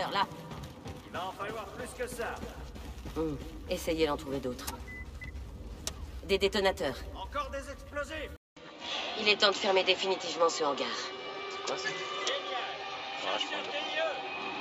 là. Il va en falloir plus que ça. Hum. Essayez d'en trouver d'autres. Des détonateurs. Encore des explosifs Il est temps de fermer définitivement ce hangar. C'est quoi ça ah,